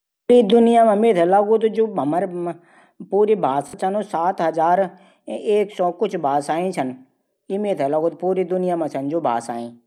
खडीक, बांज, बुरास, भ्यूल, काफल, कुलें।